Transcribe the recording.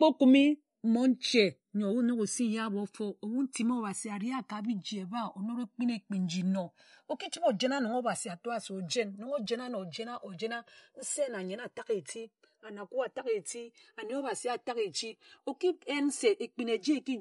okumi monche nyo ye onok osi nya ofor ebu ntimi obhasi eri a ka biji iba onod okpin ekpin nji nno. Eki chibe ojena nnon obhasi aato a se ojen. ojena ano ojena ojena ojena ojena nse na nyen atak eti ana kui atak eti ane obhasi atak eti. Aki yen se ekpin eja eki